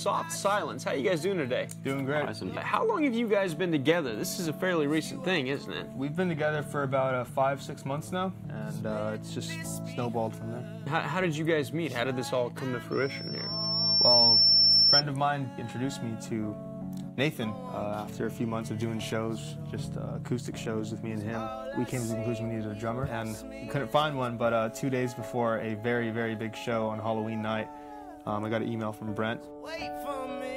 Soft Silence. How you guys doing today? Doing great. Awesome. How long have you guys been together? This is a fairly recent thing, isn't it? We've been together for about uh, five, six months now, and uh, it's just snowballed from there. How, how did you guys meet? How did this all come to fruition here? Well, a friend of mine introduced me to Nathan, uh, after a few months of doing shows, just uh, acoustic shows with me and him, we came to the conclusion we needed a drummer, and we couldn't find one, but uh, two days before a very, very big show on Halloween night, um, I got an email from Brent. Wait for